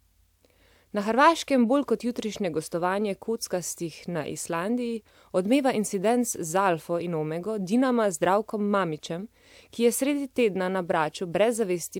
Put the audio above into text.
Na Hrvaškem bolj kot jutrišnje gostovanje kockastih na Islandiji odmeva incident z alfo in omego Dinama Zdravkom Mamićem, ki je sredi tedna na Braču brez zavesti